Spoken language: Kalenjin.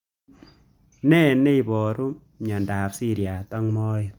Ne niaparu miandop siriat ab moet